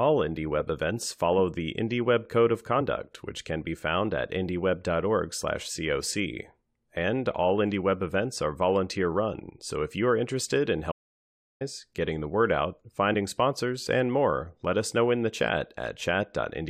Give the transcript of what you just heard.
All IndieWeb events follow the IndieWeb Code of Conduct, which can be found at indieweb.org/coc. And all IndieWeb events are volunteer run, so if you are interested in helping organize, getting the word out, finding sponsors, and more, let us know in the chat at